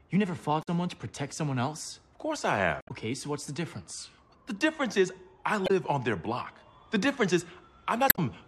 You never fought someone to protect someone else? course I have. Okay, so what's the difference? The difference is I live on their block. The difference is I'm not some